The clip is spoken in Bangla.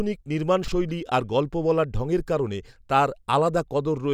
আধুনিক নির্মাণশৈলি আর গল্প বলার ঢঙের কারণে তার আলাদা কদর